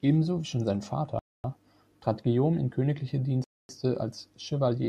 Ebenso wie schon sein Vater trat Guillaume in königliche Dienste als "chevalier